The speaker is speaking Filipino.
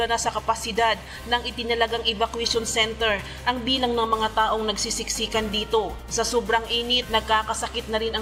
na sa kapasidad ng itinalagang evacuation center ang bilang ng mga taong nagsisiksikan dito. Sa sobrang init, nagkakasakit na rin ang